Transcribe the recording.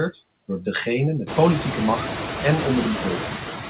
door degenen met politieke macht en onder de bevolking.